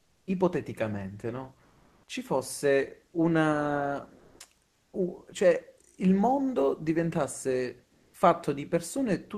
ipoteticamente, no, ci fosse una... u- cioè, il mondo diventasse fatto di persone